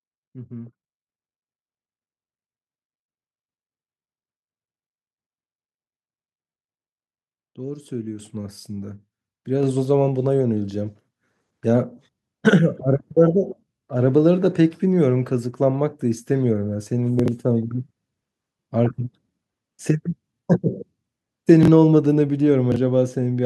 Hı hı. Doğru söylüyorsun aslında. Biraz o zaman buna yöneleceğim. Ya arabalarda, arabaları da pek biniyorum. Kazıklanmak da istemiyorum. Ya. Senin böyle tanıdığın arkadaş. Senin, senin olmadığını biliyorum. Acaba senin bir